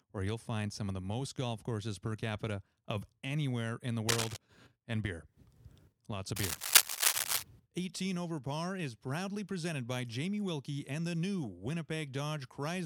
where you'll find some of the most golf courses per capita of anywhere in the world, and beer. Lots of beer. 18 Over Par is proudly presented by Jamie Wilkie and the new Winnipeg Dodge Chrysler